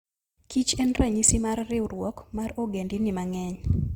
kich en ranyisi mar riwruok mar ogendini mang'eny.